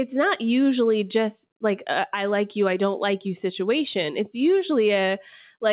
it's not usually just like a, I like you, I don't like you situation. It's usually a